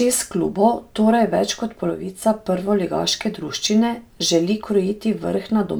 šest klubov, torej več kot polovica prvoligaške druščine, želi krojiti vrh na